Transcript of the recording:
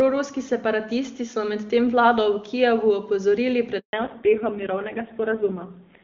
Proruski separatisti so medtem vlado v Kijevu opozorili pred neuspehom mirovnega sporazuma.